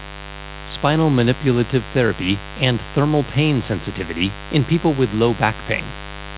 spinal manipulative therapy, and thermal pain sensitivity in people with low back pain,